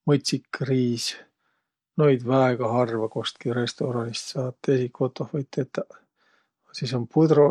mõtsik riis. Noid väega harva kostki restoraanist saat. Esiq kotoh võit tetäq. A sis um